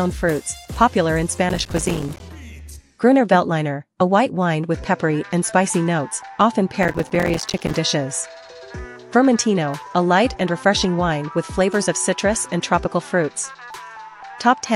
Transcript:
fruits, popular in Spanish cuisine. Gruner Veltliner, a white wine with peppery and spicy notes, often paired with various chicken dishes. Vermentino, a light and refreshing wine with flavors of citrus and tropical fruits. Top